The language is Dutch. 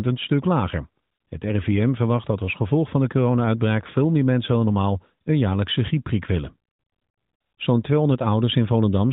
een stuk lager. Het RIVM verwacht dat als gevolg van de corona-uitbraak veel meer mensen dan normaal een jaarlijkse griepprik willen. Zo'n 200 ouders in Volendam